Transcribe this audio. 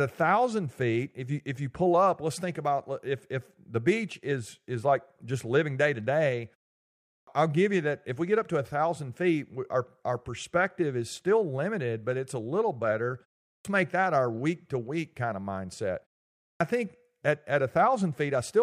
a thousand feet, if you if you pull up, let's think about if if the beach is is like just living day to day. I'll give you that if we get up to a thousand feet, our our perspective is still limited, but it's a little better. Let's make that our week to week kind of mindset. I think at at a thousand feet, I still